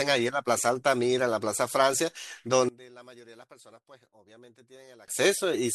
ahí en la Plaza Altamira, en la Plaza Francia, donde la mayoría de las personas, pues obviamente tienen el acceso y